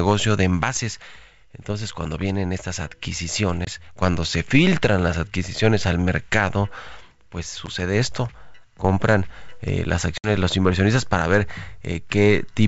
negocio de envases. Entonces, cuando vienen estas adquisiciones, cuando se filtran las adquisiciones al mercado, pues sucede esto. Compran eh, las acciones de los inversionistas para ver eh, qué